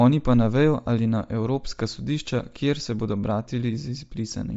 Oni pa na vejo ali na evropska sodišča, kjer se bodo bratili z izbrisanimi.